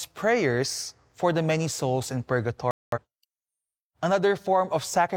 prayers for the many souls in purgatory. Another form of